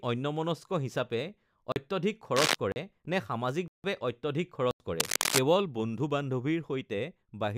অন্যমনস্ক হিচাপে অত্যধিক খৰচ কৰে, নে সামাজিকভাৱে অত্যধিক খৰচ কৰে (কেৱল বন্ধু-বান্ধৱীৰ সৈতে